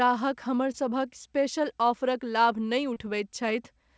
ग्राहक हमरसभक स्पेशल ऑफरक लाभ नहि उठबैत छथि